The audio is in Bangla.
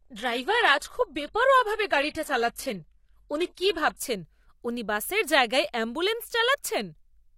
ড্রাইভার আজ খুব বেপরোয়াভাবে গাড়িটা চালাচ্ছেন। উনি কি ভাবছেন, উনি বাসের জায়গায় অ্যাম্বুলেন্স চালাচ্ছেন?